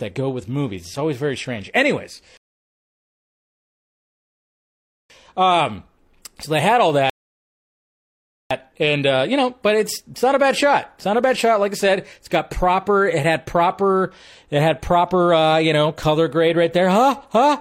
that go with movies. It's always very strange. Anyways, um, so they had all that, and uh, you know, but it's it's not a bad shot. It's not a bad shot. Like I said, it's got proper. It had proper. It had proper. Uh, you know, color grade right there. Huh, huh.